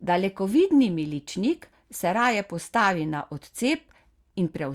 Dalekovidni miličnik se raje postavi na odcep in